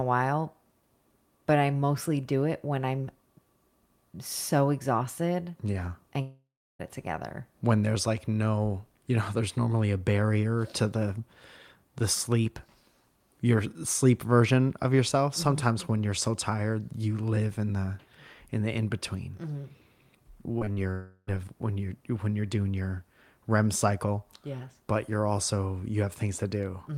a while, but I mostly do it when I'm so exhausted. Yeah it together. When there's like no, you know, there's normally a barrier to the the sleep your sleep version of yourself. Mm-hmm. Sometimes mm-hmm. when you're so tired, you live in the in the in between. Mm-hmm. When you're of when you when you're doing your REM cycle. Yes. But you're also you have things to do